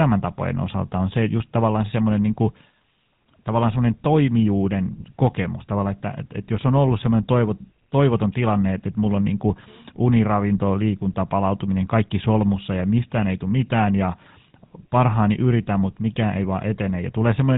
elämäntapojen osalta, on se just tavallaan semmoinen niin kuin, tavallaan semmoinen toimijuuden kokemus, tavallaan, että, että, että jos on ollut semmoinen toivo, toivoton tilanne, että, että mulla on niin kuin uniravinto, liikunta, palautuminen, kaikki solmussa ja mistään ei tule mitään ja parhaani yritän, mutta mikään ei vaan etene ja tulee semmoinen,